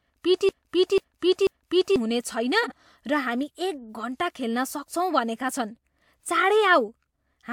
हुने छैन र हामी एक घन्टा खेल्न सक्छौँ भनेका छन्! चाँडै आऊ,